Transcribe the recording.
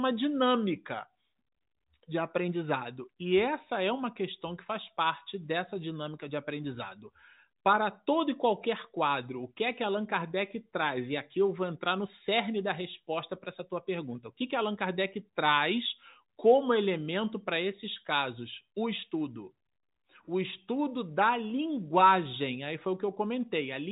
uma dinâmica de aprendizado. E essa é uma questão que faz parte dessa dinâmica de aprendizado. Para todo e qualquer quadro, o que é que Allan Kardec traz? E aqui eu vou entrar no cerne da resposta para essa tua pergunta. O que, que Allan Kardec traz como elemento para esses casos? O estudo. O estudo da linguagem. Aí foi o que eu comentei. A